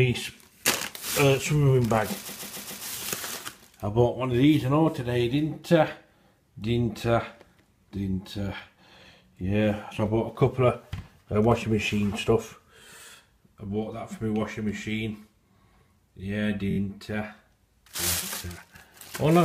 me uh, swimming bag I bought one of these and all today didn't uh, didn't uh, didn't uh, yeah so I bought a couple of uh, washing machine stuff I bought that for my washing machine. Yeah, didn't I? Didn't I? Oh no,